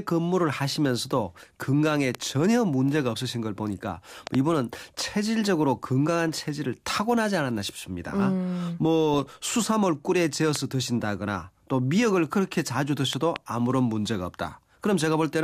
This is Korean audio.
근무를 하시면서도 건강에 전혀 문제 문제가 없으신 걸 보니까 이분은 체질적으로 건강한 체질을 타고나지 않았나 싶습니다. 음. 뭐수삼을 꿀에 재어서 드신다거나 또 미역을 그렇게 자주 드셔도 아무런 문제가 없다. 그럼 제가 볼 때는